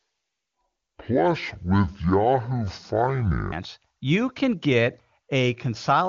Plus, with Yahoo Finance, you can get a consolidated